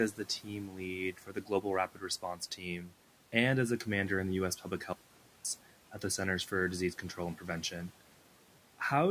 as the team lead for the Global Rapid Response Team and as a commander in the U.S. Public Health Service at the Centers for Disease Control and Prevention. How